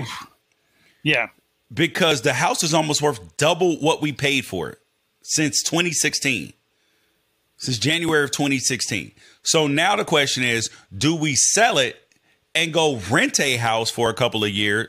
yeah. Because the house is almost worth double what we paid for it since 2016. Since January of 2016. So now the question is, do we sell it and go rent a house for a couple of years